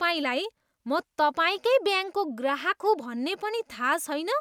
तपाईँलाई म तपाईँकै ब्याङ्कको ग्राहक हुँ भन्ने पनि थाहा छैन?